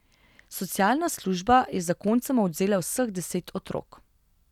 Socialna služba je zakoncema odvzela vseh deset otrok.